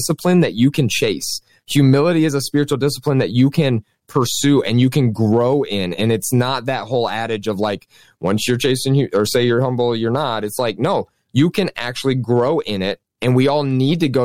discipline that you can chase. Humility is a spiritual discipline that you can pursue and you can grow in. And it's not that whole adage of like, once you're chasing or say you're humble, you're not. It's like, no, you can actually grow in it. And we all need to go